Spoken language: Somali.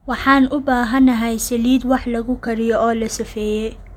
Waxaan u baahanahay saliid wax lagu kariyo oo la safeeyey.